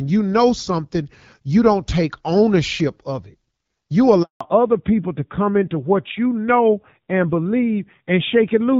you know something, you don't take ownership of it. You allow other people to come into what you know and believe and shake it loose